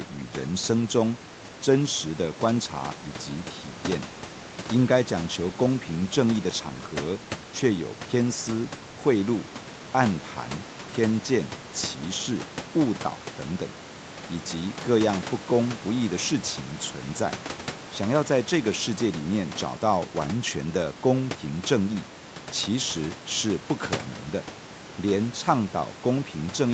与人生中。真实的观察以及体验，应该讲求公平正义的场合，却有偏私、贿赂、暗盘、偏见、歧视、误导等等，以及各样不公不义的事情存在。想要在这个世界里面找到完全的公平正义，其实是不可能的。连倡导公平正